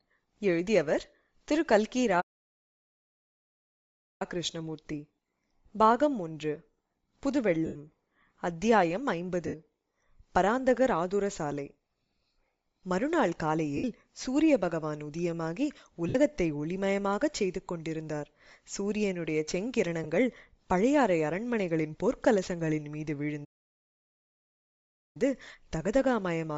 எழுதியவர் திரு கல்கி ரா கிருஷ்ணமூர்த்தி பாகம் ஒன்று புதுவெள்ளம் அத்தியாயம் ஐம்பது பராந்தகர் ஆதுர சாலை மறுநாள் காலையில் சூரிய பகவான் உதயமாகி உலகத்தை ஒளிமயமாகச் செய்து கொண்டிருந்தார் சூரியனுடைய செங்கிரணங்கள் பழையாறை அரண்மனைகளின் போர்க்கலசங்களின் மீது விழுந்து தகதகாமயமாகச்